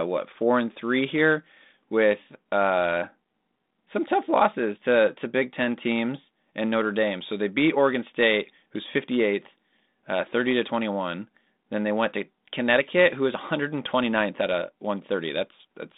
what four and three here, with uh, some tough losses to to Big Ten teams and Notre Dame. So they beat Oregon State, who's 58th, uh, 30 to 21. Then they went to Connecticut, who is 129th at a 130. That's that's